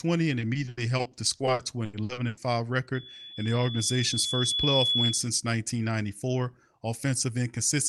and immediately helped the squad to an 11 5 record and the organization's first playoff win since 1994. Offensive inconsistencies